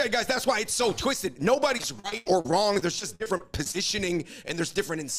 said, guys, that's why it's so twisted. Nobody's right or wrong. There's just different positioning and there's different